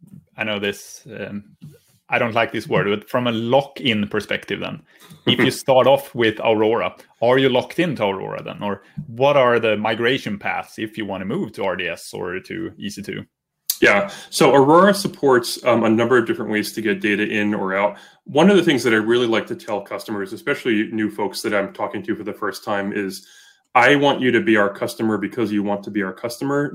I know this. Um, I don't like this word, but from a lock-in perspective, then, if you start off with Aurora, are you locked into Aurora then, or what are the migration paths if you want to move to RDS or to EC2? Yeah, so Aurora supports um, a number of different ways to get data in or out. One of the things that I really like to tell customers, especially new folks that I'm talking to for the first time, is I want you to be our customer because you want to be our customer,